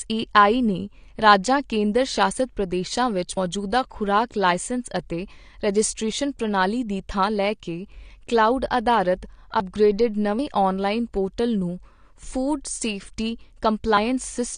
ਏ I ਨੇ ਰਾਜਾਂ ਕੇਂਦਰ ਸ਼ਾਸਤ ਪ੍ਰਦੇਸ਼ਾਂ ਵਿੱਚ ਮੌਜੂਦਾ ਖ਼ੁਰਾਕ ਲਾਇਸੈਂਸ ਅਤੇ ਰਜਿਸਟ੍ਰੇਸ਼ਨ ਪ੍ਰਣਾਲੀ ਦੀ ਥਾਂ ਲੈ ਕੇ ਕਲਾਉਡ ਅਧਾਰਤ ਅਪਗ੍ਰੇਡਡ ਨਵੇਂ ਔਨਲਾਈਨ ਪੋਰਟਲ ਨੂੰ ਫੂਡ ਸੇਫਟੀ ਕੰਪਾਈਲੈਂਸ ਸਿਸਟਮ